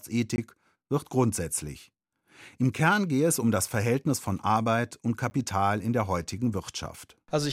Gesellschaftsethik, wird grundsätzlich. Im Kern gehe es um das Verhältnis von Arbeit und Kapital in der heutigen Wirtschaft. Also ich